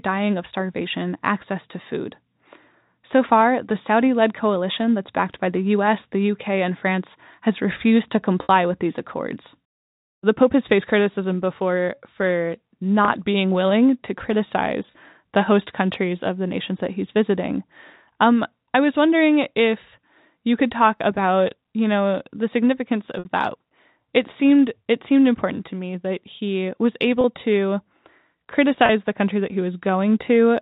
dying of starvation access to food. So far, the Saudi led coalition that's backed by the US, the UK, and France has refused to comply with these accords. The Pope has faced criticism before for not being willing to criticize the host countries of the nations that he's visiting. Um, I was wondering if you could talk about, you know, the significance of that. It seemed it seemed important to me that he was able to criticize the country that he was going to